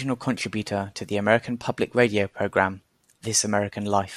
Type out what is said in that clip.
contributor to the American public radio program "This American Life".